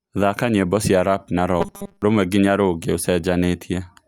thaaka nyĩmbo cia rap na rock rũmwe nginya rũngi ũcenjanĩtie